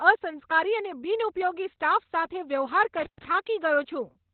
અસંસ્કારી અને બિનઉપયોગી સ્ટાફ સાથે વ્યવહાર થાકી ગયો છું.